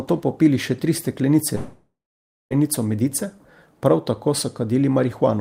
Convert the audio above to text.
nato popili še tri steklenice steklenico medice, prav tako so kadili marihuano.